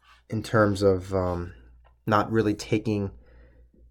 in terms of um, not really taking